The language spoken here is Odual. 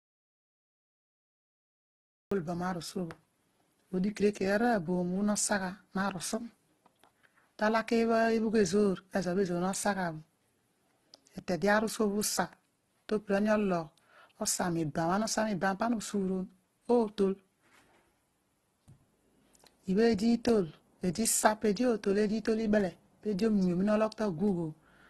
ughol bo ma arusu odigh kere kere ara aboom bho no sa gha ma rusu ta laka ebha ebhugh ezoor ke ezo bho ezoor no sa gha bho etede arusu bho usa to pira ni ologh osa mibam ana usa mibam pana psu gmuron, ootol, ibha eed, itol eedi is a peedi ootọh, eedi itol ibele peedi omira ologh to guugh ohho